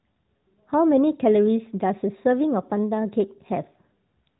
how many calories does a serving of Pandan Cake have